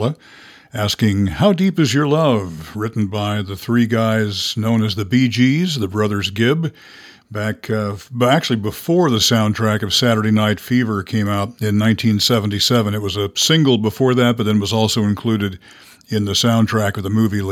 asking, How Deep Is Your Love? written by the three guys known as the Bee Gees, the Brothers Gibb, back uh, actually before the soundtrack of Saturday Night Fever came out in 1977. It was a single before that, but then was also included in the soundtrack of the movie